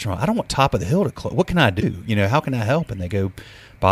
I don't want Top of the Hill to close. What can I do? You know, how can I help? And they go buy